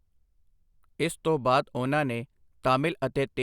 ਇਸ ਤੋਂ ਬਾਅਦ ਉਹਨਾਂ ਨੇ ਤਾਮਿਲ ਅਤੇ